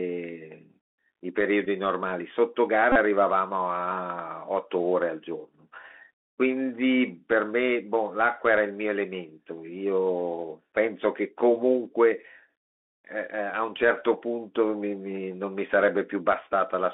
i periodi normali. Sotto gara arrivavamo a 8 ore al giorno. Quindi per me, boh, l'acqua era il mio elemento. Io penso che comunque eh, eh, a un certo punto mi- mi- non mi sarebbe più bastata la